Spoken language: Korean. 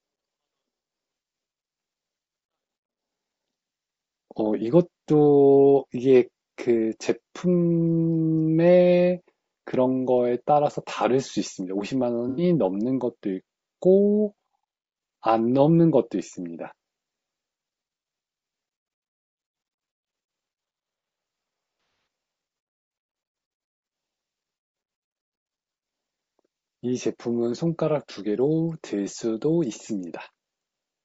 어, 이것도 이게 그 제품의 그런 거에 따라서 다를 수 있습니다. 50만 원이 넘는 것도 있고 안 넘는 것도 있습니다. 이 제품은 손가락 두 개로 들 수도 있습니다.